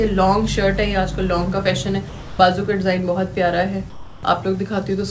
के long shirt है ये आजकल लॉन्ग का फैशन है बाजू का डिज़ाइन बहुत प्यारा है आप लोग दिखाती हूँ